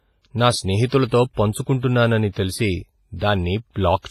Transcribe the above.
నా స్నేహితులతో పంచుకుంటున్నానని తెలిసి దాన్ని బ్లాక్